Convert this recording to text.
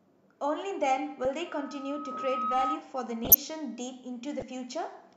only then will they continue to create value for the nation deep into the future